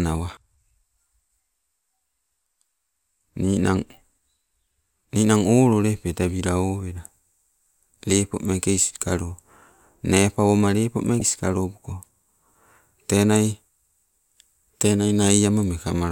nawa. Ninang, ninang olelepe te wila owela, lepo meke iskalo, nepawoma lepo meeke iskalobuko. Tenai, tenia nai ama mekamalako,